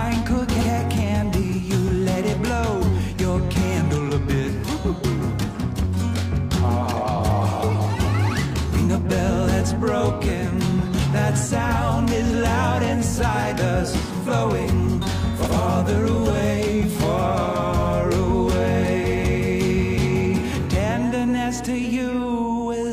that sound is loud inside us, flowing farther away, far away. Tenderness to you is